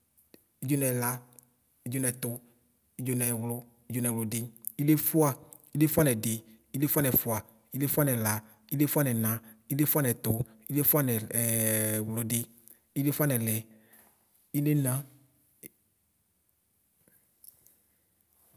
ldʒo nɛna ldʒo nɛtʋ ldʒo nɛwlʋ ldʒo nɛwlʋdi iliefʋa iliefa nɛdi iliefʋa nɛfʋa iliefʋa nɛla iliefʋa nɛna iliefʋa nɛtʋ iliefʋa nʋ ɛwlʋdi iliefʋa nɛlɛ, iliela.